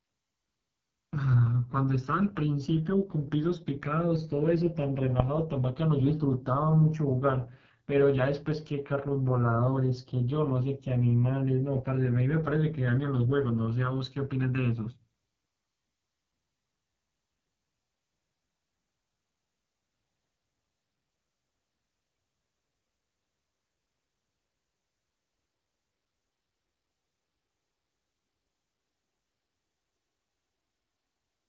Ah, Cuando estaba al principio con pisos picados, todo eso tan relajado, tan bacano, yo disfrutaba mucho jugar, pero ya después que carros voladores, que yo no sé qué animales, no, parce, a mí me parece que dañan los juegos, no sé a vos qué opines de esos.